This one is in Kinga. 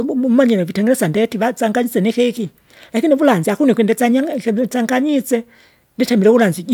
viumumu umanyire vitengenesa ndeti vasanganyise nikeki. Lakini uvulanzi akuna ikindisanye ikindisanganyise, nitemile uvulanzi